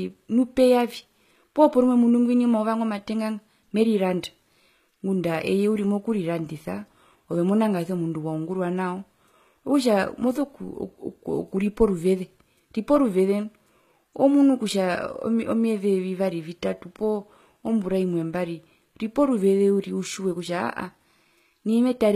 nu peyavi poo porumwe omundu ngwina omayuva ingo matenga ngo meriranda ngunda eye uri mokurirandisa ove monangasi omundu waungurwa nao, okutja moso oku okuripa oruveze ripa oruveze nu omunu kutja omyeze vivari vitatu poo mbura imwe mbari ripa oruveze uriri nai umune kutja aahaa nai metarere